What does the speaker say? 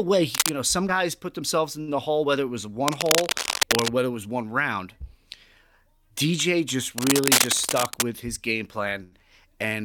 away, you know, some guys put themselves in the hole, whether it was one hole or whether it was one round. DJ just really just stuck with his game plan, and